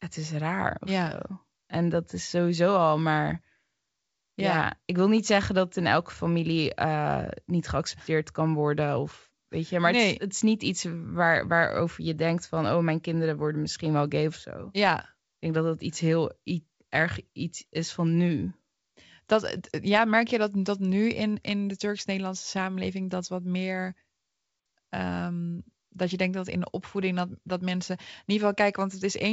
het is raar ja. En dat is sowieso al, maar... Ja. ik wil niet zeggen dat in elke familie eh, niet geaccepteerd kan worden of Weet je, maar het, is, het, is niet iets waar, waarover je denkt van, oh, mijn kinderen worden misschien wel gay of zo. Ja. Ik denk dat dat iets heel erg iets is van nu. Dat, ja, merk je dat, dat nu in, in de Turks-Nederlandse samenleving dat wat meer. Ehm, dat je denkt dat in de opvoeding dat, dat mensen in ieder geval kijken, want het is één